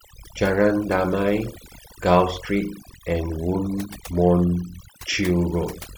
Jalan Damai Gul Street and Woo Mon Chew Road